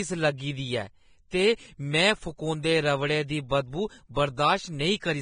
लग्गी गेदी ऐ ते में फकोंदे रबड़ै दी बदबू बर्दाश्त नेईं करी